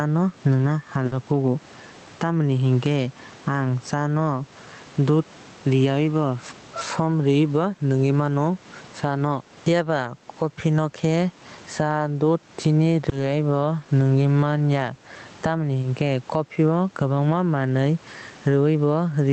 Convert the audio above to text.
nwngna hamjakgo tamoni hinkhe aang cha no dudh rwuiya ui bo som rwui bo nwngwui mano cha no. Phiaba coffe no khe chini tei dudh rwuiya khe khama ni nwngwui maya. Tamoni hinkhe coffe o kwbangma manwui rwuui bo